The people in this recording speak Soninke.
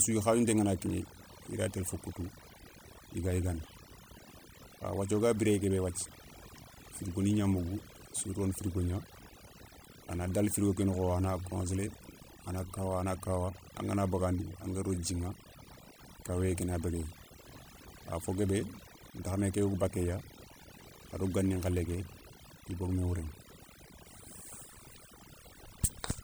sou i hadiounté ngana kigné i ray télé fo koutou i ga yigana. Kha wathia wo ga biréyé ké bé wathia firigo ni gnan bogou i souna rono firigo gna a na dala firigo ké nokho a na congélé a na kawa a na kawa, angana bagandi angada ro djiηa kawéyé ké na béguéye, a fo guébé dakhamé ké yogo bakéya ado gani nkhalé ké i bogou mé wouréηa.